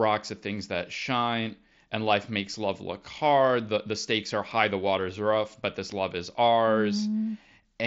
rocks at things that shine and life makes love look hard. The, the stakes are high, the water's rough, but this love is ours. Mm.